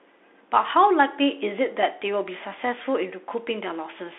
but how likely is it that they will be successful in recouping their losses